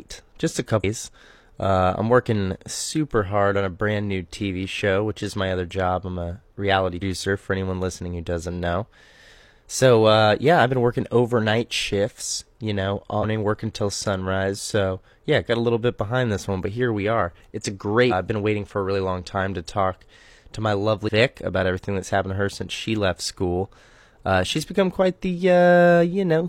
just a couple days. Uh, I'm working super hard on a brand new TV show, which is my other job. I'm a reality producer for anyone listening who doesn't know. So, uh, yeah, I've been working overnight shifts, you know, uh, morning, working till sunrise. So, yeah, got a little bit behind this one, but here we are. It's a great I've been waiting for a really long time to talk to my lovely Vick about everything that's happened to her since she left school. Uh, she's become quite the, uh, you know,